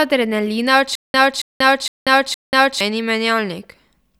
adrenalina samodejni menjalnik.